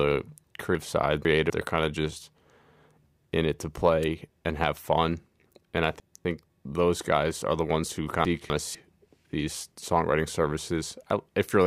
the creative side. They're kind of just in it to play and have fun. And I think those guys are the ones who kind of seek these songwriting services, if you're